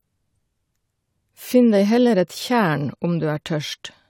Finn deg heller et tjern om du er tørst.